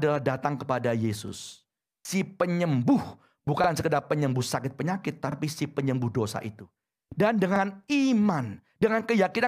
adalah datang kepada Yesus. Si penyembuh, bukan sekedar penyembuh sakit penyakit, tapi si penyembuh dosa itu. Dan dengan iman, dengan keyakinan